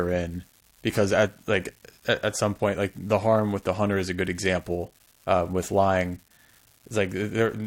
in because at like at, at some point like the harm with the hunter is a good example uh, with lying. It's like there